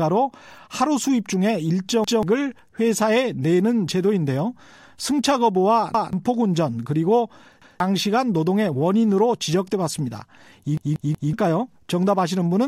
대가로 하루 수입 중에 일정액을 회사에 내는 제도인데요. 승차 거부와 난폭 운전 그리고 장시간 노동의 원인으로 지적돼 봤습니다. 이것이 무엇일까요? 정답 아시는 분은